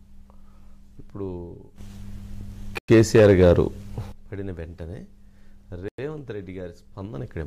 ఇప్పుడు కేసీఆర్ గారు పడిన వెంటనే రేవంత్ రెడ్డి గారి స్పందన ఇక్కడ